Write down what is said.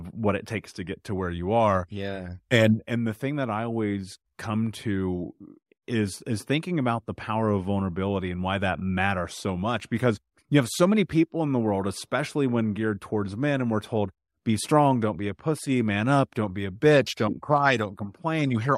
what it takes to get to where you are yeah and and the thing that i always come to is is thinking about the power of vulnerability and why that matters so much because you have so many people in the world, especially when geared towards men, and we're told, be strong, don't be a pussy, man up, don't be a bitch, don't cry, don't complain. You hear